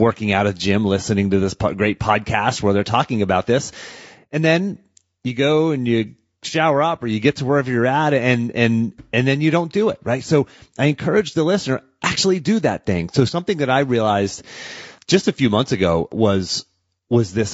working out at gym, listening to this po- great podcast where they're talking about this. And then you go and you shower up or you get to wherever you're at and and and then you don't do it, right? So I encourage the listener actually do that thing. So something that I realized just a few months ago was was this